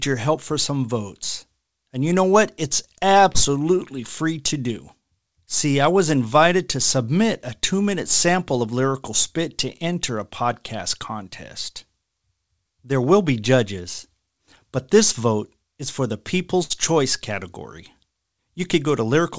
your help for some votes. And you know what? It's absolutely free to do. See, I was invited to submit a two minute sample of Lyrical Spit to enter a podcast contest. There will be judges, but this vote is for the People's Choice category. You could go to